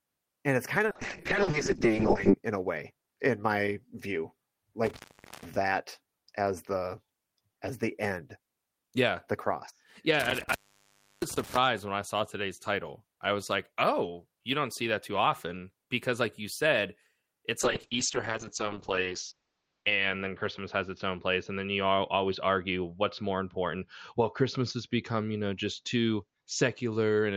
And it's kind of it kind of leaves it dangling in a way in my view. Like that as the as the end yeah, the cross. Yeah, surprised when I saw today's title. I was like, oh, you don't see that too often because, like you said, it's like Easter has its own place. And then Christmas has its own place, and then you all, always argue what's more important. Well, Christmas has become, you know, just too secular, and